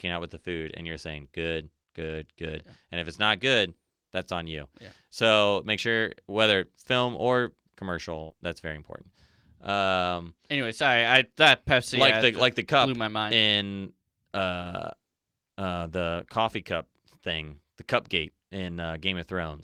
out with the food and you're saying good good good and if it's not good that's on you yeah. so make sure whether film or commercial that's very important um, anyway, sorry, I that Pepsi like yeah, uh, the like the cup blew my mind in uh, uh, the coffee cup thing, the cupgate in uh, Game of Thrones.